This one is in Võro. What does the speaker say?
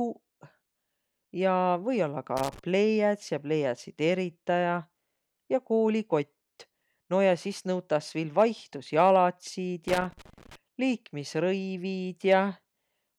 vihuq ja või-ollaq ka pleiäts ja pleiädsiteritäjä ja koolikott. No ja sis nõutas viil vaihtusjalatsiid ja liikmisrõiviid ja